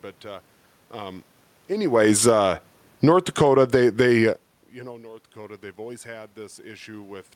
But uh, um, anyways, uh, North Dakota they they uh, you know North Dakota. They've always had this issue with